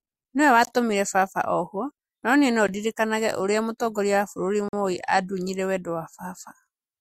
Nĩwe watũmire baba ohwo, no niĩ no ndirikanage ũrĩa Rais Moi andunyire wendo wa baba.